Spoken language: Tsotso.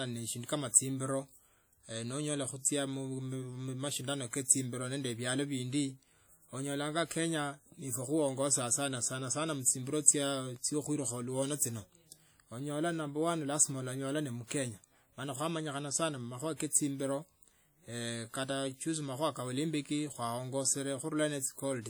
ne sindu kama chimbilio nonyola mashindano kama chimbilio nende vials vindu onyolanga kenya nifwe khuongoza sana sana muchimbilo chya khuilukwa lwo chino onyola number one lazima anyonelene mkenya. Bulano kwamanyikha sana mmakhuwa ke chimbilo kata juzi mmakhuwa kaa dumpiki kwaongozele khurula ne chigold